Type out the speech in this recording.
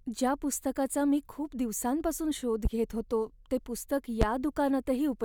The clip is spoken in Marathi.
ज्या पुस्तकाचा मी खूप दिवसांपासून शोध घेत होतो ते पुस्तक या दुकानातही